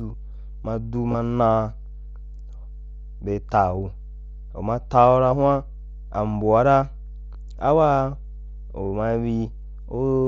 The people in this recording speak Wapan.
ma duu ma baa be taa gole uma tau ra huan ambu a ra a waa umai be u